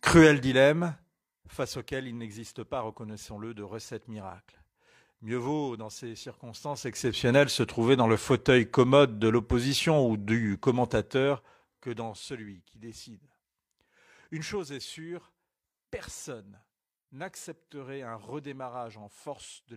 Cruel dilemme face auquel il n'existe pas, reconnaissons-le, de recette miracle. Mieux vaut, dans ces circonstances exceptionnelles, se trouver dans le fauteuil commode de l'opposition ou du commentateur que dans celui qui décide. Une chose est sûre, personne n'accepterait un redémarrage en force de